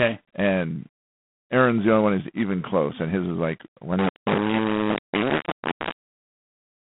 Okay. And Aaron's the only one who's even close, and his is like 128 or something like that.